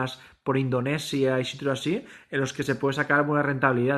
por Indonesia y sitios así, en los que se puede sacar buena rentabilidad,